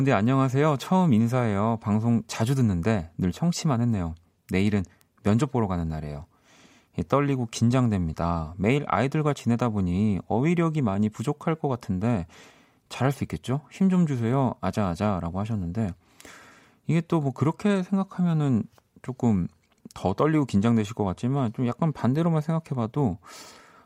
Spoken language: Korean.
원디 안녕하세요. 처음 인사해요. 방송 자주 듣는데 늘 청취만 했네요. 내일은 면접 보러 가는 날이에요. 예, 떨리고 긴장됩니다. 매일 아이들과 지내다 보니 어휘력이 많이 부족할 것 같은데 잘할 수 있겠죠? 힘 좀 주세요. 아자아자라고 하셨는데 이게 또 뭐 그렇게 생각하면은 조금 더 떨리고 긴장되실 것 같지만 좀 약간 반대로만 생각해봐도